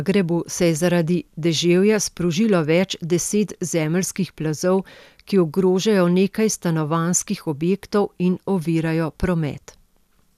Zagrebu se je zaradi deževja sprožilo več deset zemeljskih plazov, ki ogrožajo nekaj stanovanjskih objektov in ovirajo promet.